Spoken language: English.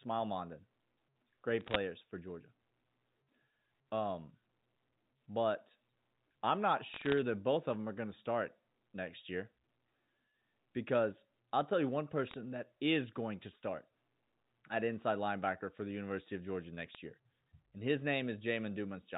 Smael Mondon, great players for Georgia. Um, but I'm not sure that both of them are going to start next year because I'll tell you one person that is going to start at inside linebacker for the University of Georgia next year. And his name is Jamon Dumas-Johnson.